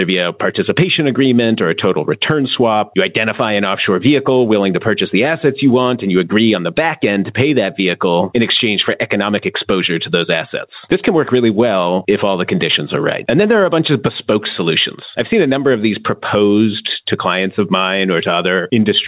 via participation agreement or a total return swap. You identify an offshore vehicle willing to purchase the assets you want, and you agree on the back end to pay that vehicle in exchange for economic exposure to those assets. This can work really well if all the conditions are right. And then there are a bunch of bespoke solutions. I've seen a number of these proposed to clients of mine or to other industry